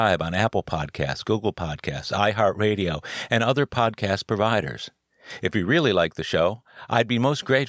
on Apple Podcasts, Google Podcasts, iHeartRadio, and other podcast providers. If you really like the show, I'd be most grateful